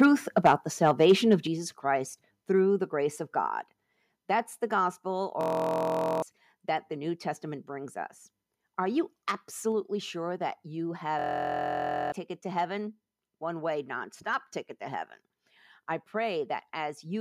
truth about the salvation of Jesus Christ through the grace of God. That's the gospel or that the New Testament brings us. Are you absolutely sure that you have ticket to heaven? one way nonstop ticket to heaven. I pray that as you